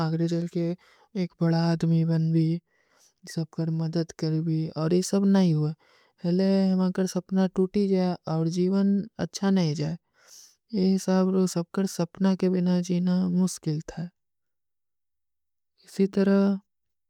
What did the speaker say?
ଆଗରେ ଜଲ କେ ଏକ ବଡା ଆଦମୀ ବନ ଭୀ, ସବକର ମଦଦ କର ଭୀ, ଔର ଯହ ସବ ନହୀଂ ହୁଆ। ହଲେ ହମାକର ସପନା ତୂଟୀ ଜାଯା ଔର ଜୀଵନ ଅଚ୍ଛା ନହୀଂ ଜାଯା। ଯହ ସବକର ସପନା କେ ବିନା ଜୀନା ମୁସ୍କିଲ ଥା।